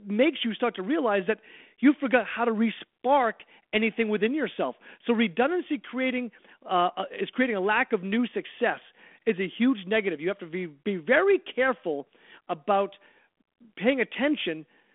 makes you start to realize that you forgot how to respark anything within yourself. So redundancy creating uh, uh is creating a lack of new success is a huge negative. You have to be, be very careful about paying attention